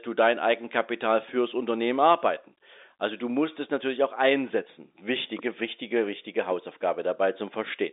du dein Eigenkapital fürs Unternehmen arbeiten. Also du musst es natürlich auch einsetzen. Wichtige, wichtige, wichtige Hausaufgabe dabei zum Verstehen.